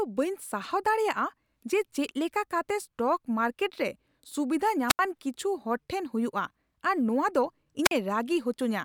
ᱵᱟᱹᱧ ᱥᱟᱦᱟᱣ ᱫᱟᱲᱮᱭᱟᱜᱼᱟ ᱡᱮ ᱪᱮᱫᱞᱮᱠᱟ ᱠᱟᱛᱮ ᱥᱴᱚᱠ ᱢᱟᱨᱠᱮᱴ ᱨᱮ ᱥᱩᱵᱤᱫᱷᱟ ᱧᱟᱢᱟᱱ ᱠᱤᱪᱷᱩ ᱦᱚᱲᱴᱷᱮᱱ ᱦᱩᱭᱩᱜᱼᱟ ᱟᱨ ᱱᱚᱶᱟ ᱫᱚ ᱤᱧᱮ ᱨᱟᱹᱜᱤ ᱦᱚᱪᱩᱧᱟ